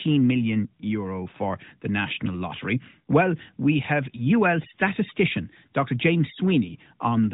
million euro for the National Lottery. Well, we have UL statistician Dr. James Sweeney on the